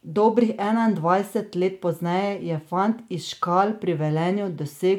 Dobrih enaindvajset let pozneje je fant iz Škal pri Velenju dosegel